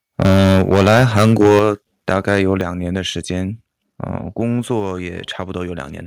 嗯，我来韩国。大概有两年的时间，嗯，工作也差不多有两年